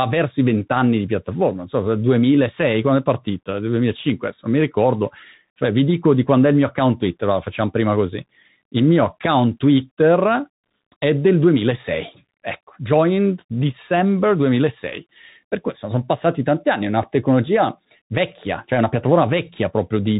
verso i vent'anni di piattaforma, non so, 2006 quando è partita, 2005 adesso, mi ricordo, cioè, vi dico di quando è il mio account Twitter, allora facciamo prima così, il mio account Twitter è del 2006, ecco, joined December 2006, per questo sono, sono passati tanti anni, è una tecnologia vecchia, cioè una piattaforma vecchia proprio di,